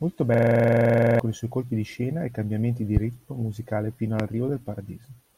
Molto bella con i suoi colpi di scena e cambiamenti del ritmo musicale fino all'arrivo del paradiso.